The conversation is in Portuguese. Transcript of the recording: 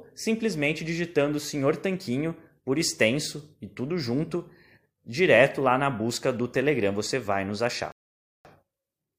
simplesmente digitando Senhor Tanquinho por extenso e tudo junto direto lá na busca do Telegram, você vai nos achar.